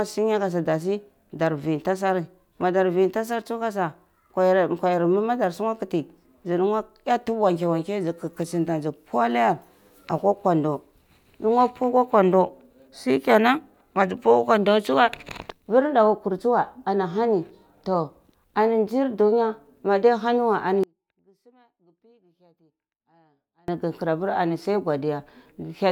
sunya av dasi dar vi tsari darvi tsari kasa nkwayar mamadar sunwa, kati zi lungwa eti wankeh wankeh zi lunguwa kachi kachinta za pur anayel akwa kundu kungwa pwu akwa kundu shikenan mazi pwu akwa kundu tsuwe vur dan kur tsure ana han toh ani nsir duniya ma adiya hai weh ani ga garapir ani ani sa godiya ga